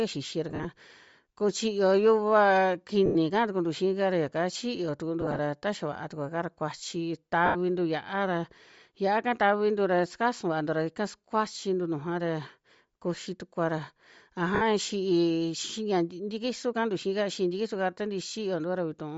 xixira'ka, ku chiyo yuvaa kiini kaa tukuntu xiika ra yaka schiyo tukuntua ra ta xia va'a tukuaka ra kuachi, tavintu yia'a ra, yia'aka tavintu ra skasun vaantua ra ika sukuachintu nujua ra kuxi tukuara, aja xi'í xi ya tikisu kaantu xiika, xi'í tikisu'ka ra ta ntii sichiyontua ra vituu